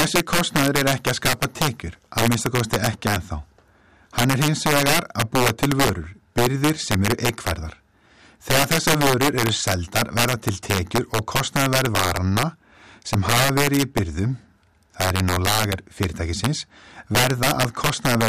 Þessi kostnaður er ekki að skapa tekjur, að minnstakosti ekki enþá. Hann er hins vegar að búa til vörur, byrðir sem eru eikverðar. Þegar þessa vörur eru seldar verða til tekjur og kostnaður verð varana sem hafa verið í byrðum, það er inn á lagar fyrirtækisins, verða að kostnaðverði